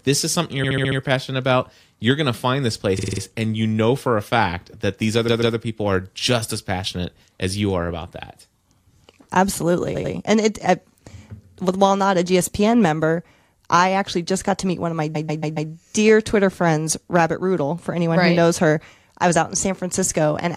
this is something you're passionate about, you're going to find this place and you know for a fact that these other people are just as passionate as you are about that. Absolutely. And it, it while not a GSPN member, I actually just got to meet one of my dear Twitter friends, Rabbit Roodle, for anyone right. who knows her. I was out in San Francisco and